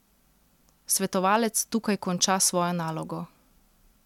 Svetovalec tukaj konča svojo nalogo.